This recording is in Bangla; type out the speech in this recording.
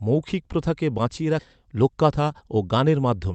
মৌখিক প্রথাকে বাঁচিয়ে লোককথা ও গানের মাধ্যমে।